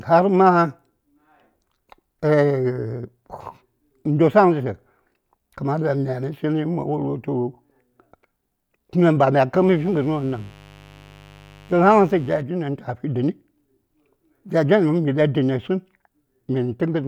har ma ndwasaŋsə kamar ɗaŋ myani tsən ma wultu tunɗaŋ ba mya kəm mə fi ŋənwon ɗaŋ toh mya wultu gya gi ɗaŋ ta fi dəni gya gyo ɗaŋ chiɗa dənesən chitə ŋənŋə